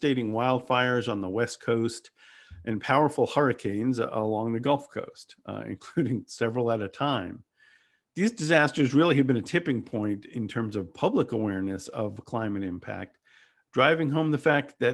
devastating wildfires on the West Coast and powerful hurricanes along the Gulf Coast, uh, including several at a time. These disasters really have been a tipping point in terms of public awareness of climate impact, driving home the fact that